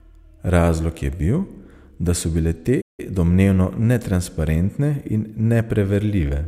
Razlog je bil, da so bile te domnevno netransparentne in nepreverljive.